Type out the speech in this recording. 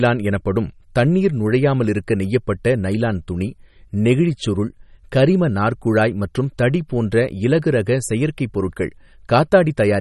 nylon எனப்படும் தண்ணீர் நுழையாமல் இருக்க நெய்யப்பட்ட நைலான் துணி , நெகிழிச் சுருள், கரிம நார் குழாய் மற்றும் தடி போன்ற இலகுரக செயற்கை பொருட்கள் காத்தாடி